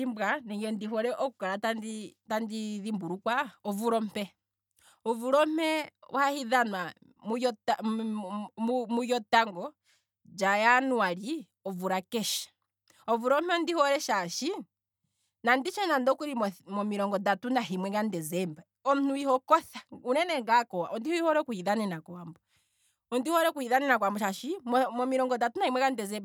dhimbwa. nenge ndi holetandi li dhimbulukwa, omvula ompe, omvula ompe ohahi dhanwa mu- mu- mo- mulyotango lyajanuali omvula keshe, omvula ompe ondi hoole shaashi, nanditye nande omilongo ndatu nalimwe gadecemba omuntu iho kotha. uunene ondi hole okuhi dhanena kowambo, ondi hole okuhi dhanena kowambo shaashi, momilongo ndatu nalimwe gadecemba